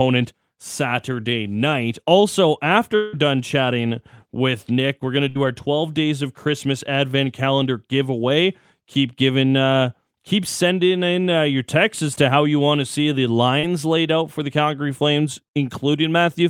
opponent Saturday night. Also, after done chatting with Nick, we're going to do our 12 Days of Christmas Advent Calendar giveaway. Keep giving. Uh, keep sending in uh, your texts as to how you want to see the lines laid out for the Calgary Flames, including Matthew